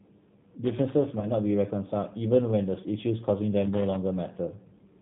differences might not be reconciled even when the issues causing them no longer matter